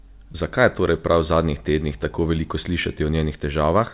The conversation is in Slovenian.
Zakaj je torej prav v zadnjih tednih tako veliko slišati o njenih težavah?